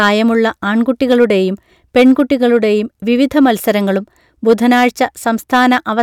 പ്രായമുള്ള ആൺകുട്ടികളുടെയും പെൺകുട്ടികളുടെയും വിവിധ മത്സരങ്ങളും ബുധനാഴ്ച സംസ്ഥാന